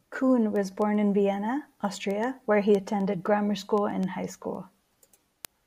Kuhn was born in Vienna, Austria, where he attended grammar school and high school.